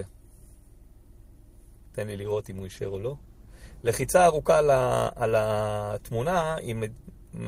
תן לי לראות אם הוא אישר או לא. לחיצה ארוכה על, ה, על התמונה, היא